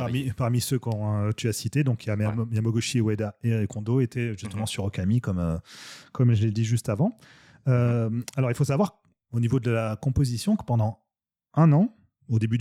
parmi, ceux que tu as cités, donc il y a ouais. Yamaguchi Ueda et Ray Kondo étaient justement mhm. sur Okami, comme, comme je l'ai dit juste avant. alors il faut savoir au niveau de la composition que pendant un an, au début